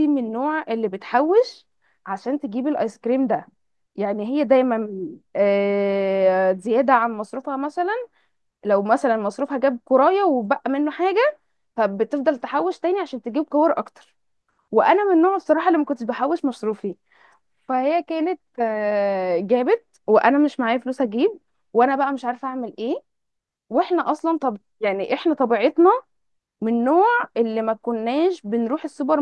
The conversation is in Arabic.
من النوع اللي بتحوش عشان تجيب الايس كريم ده يعني هي دايما آه زياده عن مصروفها مثلا لو مثلا مصروفها جاب كرايه وبقى منه حاجه فبتفضل تحوش تاني عشان تجيب كور اكتر وانا من النوع الصراحه اللي ما كنتش بحوش مصروفي فهي كانت آه، جابت وانا مش معايا فلوس اجيب وانا بقى مش عارفه اعمل ايه واحنا اصلا طب يعني احنا طبيعتنا من نوع اللي ما كناش بنروح السوبر